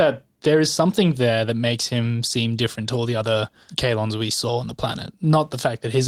that there is something there that makes him seem different to all the other Kaylons we saw on the planet. Not the fact that his